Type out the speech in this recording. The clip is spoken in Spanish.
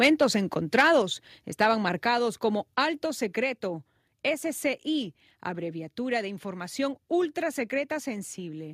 documentos encontrados estaban marcados como alto secreto. SCI, abreviatura de información ultra secreta sensible.